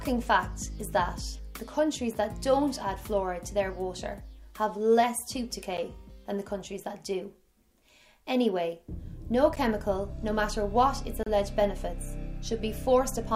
fact is that the countries that don't add fluoride to their water have less tooth decay than the countries that do. Anyway, no chemical, no matter what its alleged benefits, should be forced upon